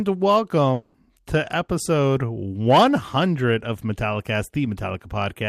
and welcome to episode 100 of Metallicast, the Metallica podcast.